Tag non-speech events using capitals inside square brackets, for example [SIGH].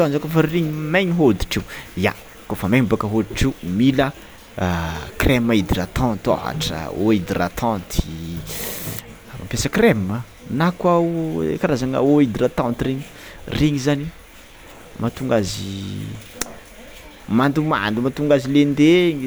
fotoagna za kôfa ririgniny igny maigny hoditra igny, kôfa maigny bôka hoditro de mila [HESITATION] creme hyndratante ohatra, eau hydratante, mampiasa creme na karazana eau hydratante regny zany mahatonga azy mandomando, matonga lendegny